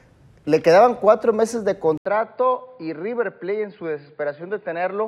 Le quedaban cuatro meses de contrato y River Play, en su desesperación de tenerlo,